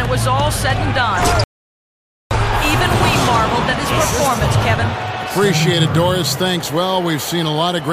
it was all said and done. Even we marveled at his performance, Kevin. Appreciate it, Doris. Thanks. Well, we've seen a lot of